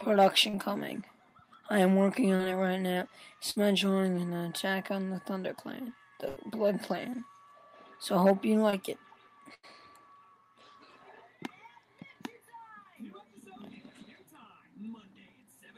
production coming. I am working on it right now. It's an attack on the Thunder Clan, the Blood Clan. So I hope you like it.